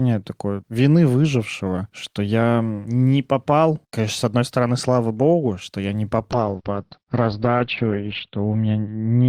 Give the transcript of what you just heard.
такое вины выжившего, что я не попал. Конечно, с одной стороны, слава богу, что я не попал под раздачу, и что у меня не,